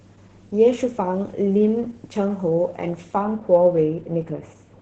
Ye Shufang Lim Cheng Hoe and Fang Kuo Wei Nicholas